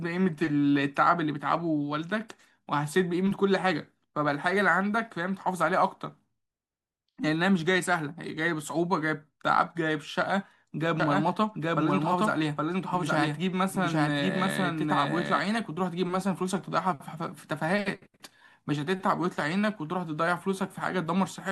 بقيمة التعب اللي بتعبه والدك وحسيت بقيمة كل حاجة فبقى الحاجة اللي عندك فاهم تحافظ عليها اكتر لانها مش جايه سهله هي جايه بصعوبه جايه بتعب جايه بشقه جايه بمرمطه فلازم تحافظ عليها مش هتجيب مثلا آه، تتعب ويطلع عينك وتروح تجيب مثلا فلوسك تضيعها في حف- في تفاهات مش هتتعب ويطلع عينك وتروح تضيع فلوسك في حاجه تدمر